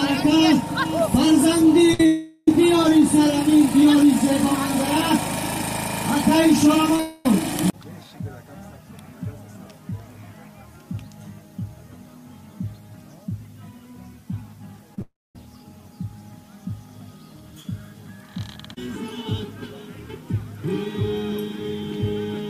مرکه فرزندی دیاری سرمین دیاری زیبا منظره حتی شامزون